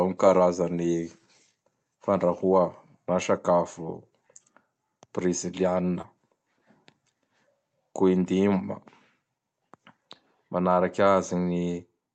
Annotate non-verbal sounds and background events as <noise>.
gny <noise> karazany <noise> fandrahoa na sakafo BrEzilianina: <noise> Gwindimma, manaraky azy gny